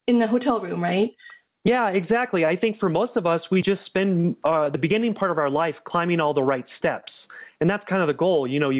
in the hotel room, right? Yeah, exactly. I think for most of us, we just spend uh, the beginning part of our life climbing all the right steps. And that's kind of the goal. You know, you